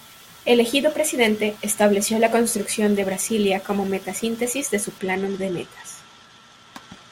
Elegido presidente, estableció la construcción de Brasilia como meta-síntesis de su "Plano de Metas".